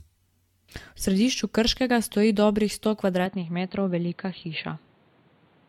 V središču Krškega stoji dobrih sto kvadratnih metrov velika hiša.